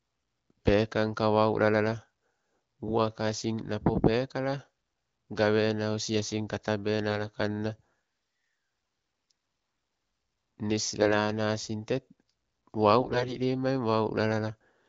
pekangka wau lalala uwaka asin napo pekala gawena osiasin katabena lakanna. Neslalana asin te wau lali lema, eng waulalala